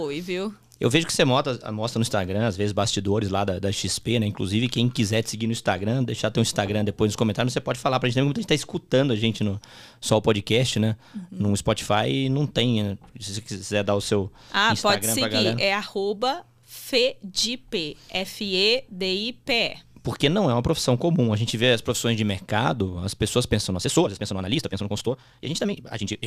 viu? Eu vejo que você mostra, mostra no Instagram, às vezes, bastidores lá da, da XP, né? Inclusive, quem quiser te seguir no Instagram, deixar teu Instagram depois nos comentários, você pode falar pra gente. Muita gente tá escutando a gente no só o podcast, né? Uhum. No Spotify não tem, né? Se você quiser dar o seu ah, Instagram pode seguir. pra galera. É FEDIP, F-E-D-I-P-E porque não é uma profissão comum. A gente vê as profissões de mercado, as pessoas pensam no assessor, às vezes pensam no analista, pensam no consultor, e a gente também, a gente, eu